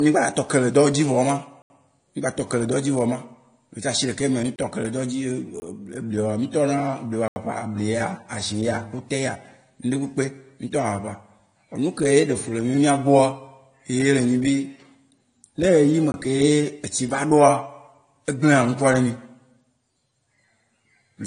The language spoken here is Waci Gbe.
mí gba tɔ kele dɔwo dzi vɔ yema. Mí gba tɔ kele dɔ dzi vɔ ema. Ɣleti ashi ɖekɛ mea, mí tɔ kele dɔ dzi, ebliaowa, mí tɔ na bli ƒaƒa. Ebli yea, azĩ yea, akute yea? Nuɖe kpekpe, mí tɔ na ƒaƒa. Nu keye ɖe efu le míawo mía gbɔa, ye le nyi be ne ɣeyiɣi yime keye etsi va ɖɔa, egble na nukua ne mí.